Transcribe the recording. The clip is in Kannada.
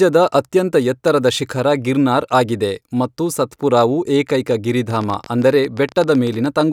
ಅತ್ಯಂತ ಎತ್ತರದ ಶಿಖರ ಗಿರ್ನಾರ್ ಆಗಿದೆ ಮತ್ತು ಸತ್ಪುರಾವು ಏಕೈಕ ಗಿರಿಧಾಮ, ಅಂದರೆ ಬೆಟ್ಟದ ಮೇಲಿನ